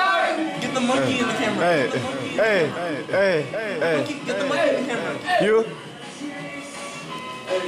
get the monkey in the camera. Hey, hey, hey. Hey. Get, the mic in the camera. You?